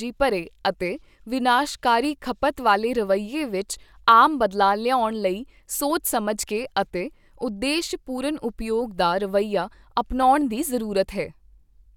ਭਰੇ ਅਤੇ ਵਿਨਾਸ਼ਕਾਰੀ ਖਪਤ ਵਾਲੇ ਰਵੀਏ ਵਿੱਚ ਆਮ ਬਦਲਾਅ ਲਿਆਉਣ ਲਈ ਸੋਚ ਸਮਝ ਕੇ ਅਤੇ ਉਦੇਸ਼ ਪੂਰਨ ਉਪਯੋਗ ਦਾ ਰਵਈਆ ਅਪਣਾਉਣ ਦੀ ਜ਼ਰੂਰਤ ਹੈ।